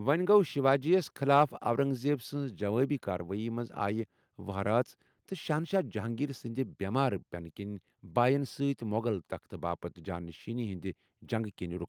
و٘ونہِ گو٘و ، شیواجیَ یس خِلاف اورنگ زیب سٕنزِ جوابی كاروٲیی منز آیہ وہرٲژ تہٕ شہنشاہ جہانگیر سٕندِ بیمار پینہٕ كِنہِ باین سۭتۍ موغل تختہٕ باپت جاں نشینی ہندِ جنگہٕ كِنہِ